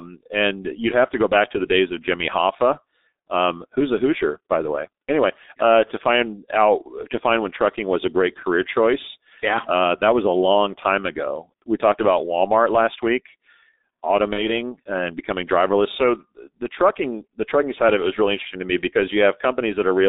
and you'd have to go back to the days of Jimmy Hoffa, um, who's a Hoosier, by the way. Anyway, uh, to find out to find when trucking was a great career choice. Yeah, uh, that was a long time ago. We talked about Walmart last week, automating and becoming driverless. So the trucking the trucking side of it was really interesting to me because you have companies that are